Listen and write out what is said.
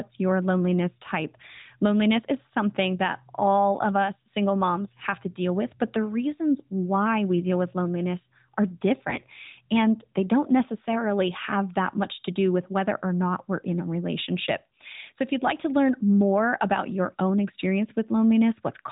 Your Loneliness Type? Loneliness is something that all of us single moms have to deal with, but the reasons why we deal with loneliness are different. And they don't necessarily have that much to do with whether or not we're in a relationship. So, if you'd like to learn more about your own experience with loneliness, what's